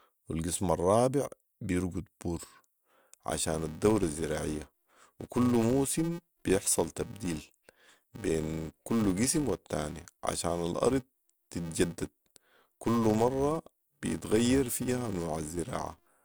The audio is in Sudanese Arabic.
والقسم الرابع بيرقد بور عشان الدوره الزراعية وكل موسم بيحصل تبديل بين كل قسم والتاني عشان الارض تتجدد كل مره بيتغير فيها نوع الزراعه